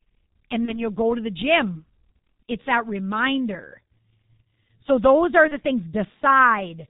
And you'll go to the gym. It's that reminder. So those are things. Decide,